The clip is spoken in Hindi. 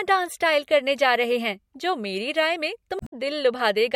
डांस स्टाइल करने जा रहे हैं जो मेरी राय में दिल लुभा